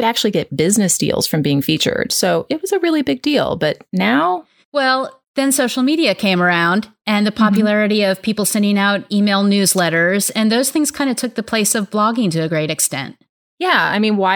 actually get business deals from being featured. So it was a really big deal. But now, well, then social media came around and the mm-hmm. popularity mm-hmm. of people sending out email newsletters, and those things kind of took the place of blogging to a great extent. Yeah, I mean, why